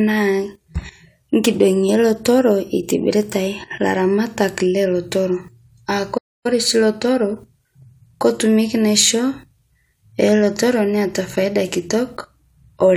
naa nkidong'i oolotorrok itibirita ilaramatak loolotorrok aa kore oshi ilotorrok ketumieki enaisho oolotorrok neeta faida kitok